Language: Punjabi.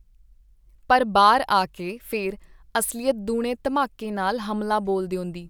ਪਰ ਬਾਹਰ ਆ ਕੇ ਫੇਰ ਅਸਲੀਅਤ ਦੂਣੇ ਧਮਾਕੇ ਨਾਲ ਹਮਲਾ ਬੋਲ ਦਿਓਂਦੀ.